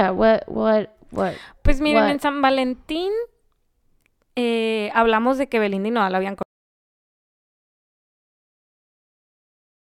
what, what, what? Pues miren, en San Valentín eh, hablamos de que Belinda y la habían